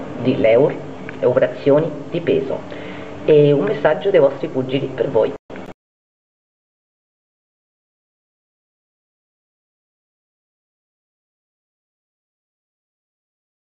Di Leur, operazioni di peso. E un messaggio dei vostri pugili per voi.